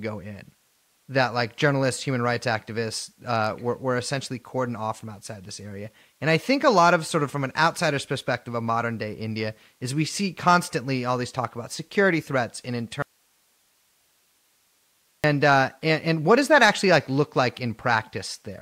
go in that like journalists, human rights activists uh, were, were essentially cordoned off from outside this area. And I think a lot of sort of from an outsider's perspective of modern day India is we see constantly all these talk about security threats and internal And uh, and, and what does that actually like look like in practice there?